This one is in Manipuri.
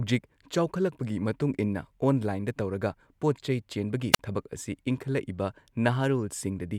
ꯍꯧꯖꯤꯛ ꯆꯥꯎꯈꯠꯂꯛꯄꯒꯤ ꯃꯇꯨꯡ ꯏꯟꯅ ꯑꯣꯜꯂꯥꯏꯟꯗ ꯇꯧꯔꯒ ꯄꯣꯠꯆꯩ ꯆꯦꯟꯕꯒꯤ ꯊꯕꯛ ꯑꯁꯤ ꯏꯟꯈꯠꯂꯛꯏꯕ ꯅꯍꯥꯔꯣꯜꯁꯤꯡꯗꯗꯤ